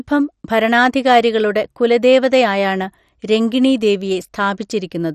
ഭരണാധികാരികളുടെ കുലദേവതയായാണ് രങ്കിണി ദേവിയെ സ്ഥാപിച്ചിരിക്കുന്നത്.